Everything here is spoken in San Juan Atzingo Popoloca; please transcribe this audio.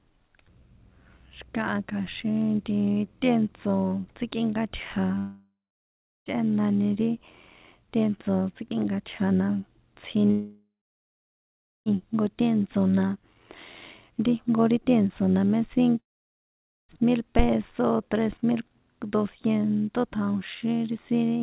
Xi̱kaha kja̱xin nti tèntso̱ tsíkꞌinka itja̱ sichꞌénani ti tèntso̱ tsíkꞌinka itja̱ na itsjini ijnko tèntso̱ na ri ijnko ri tèntso̱ na sínkí mil peso tres mil doxciento tjajoxín ri sin ri